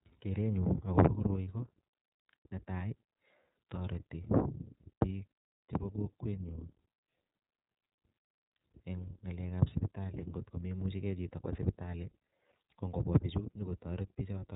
Kerenyu akobo koroi ko netai ii, toreti piik chebo kokwenyu eng ngalekab sipitali, ngot ko memuchikei chito kwo sipitali, ko ngobwa pichu nokotoret pichoto